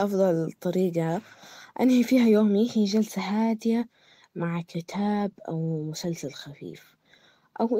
أفضل طريقة أنهي فيها يومي هي جلسة هادية مع كتاب, أو مسلسل خفيف, أو